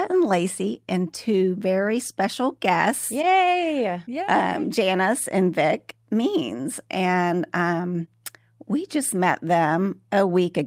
and Lacey and two very special guests. Yay! Yeah. Um, Janice and Vic Means. And um, we just met them a week